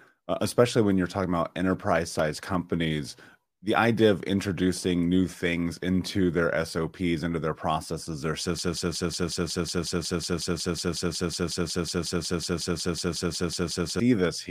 uh, especially when you're talking about enterprise size companies, the idea of introducing new things into their SOPs, into their processes, their systems see this